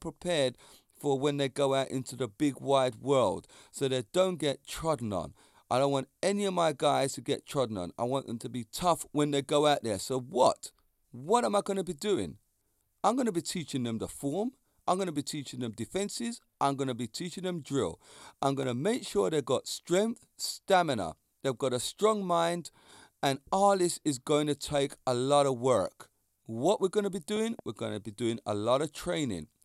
prepared for when they go out into the big wide world so they don't get trodden on. I don't want any of my guys to get trodden on. I want them to be tough when they go out there. So what? what am I going to be doing? I'm going to be teaching them the form. I'm going to be teaching them defenses. I'm going to be teaching them drill. I'm going to make sure they've got strength, stamina. They've got a strong mind. And all this is going to take a lot of work. What we're going to be doing, we're going to be doing a lot of training.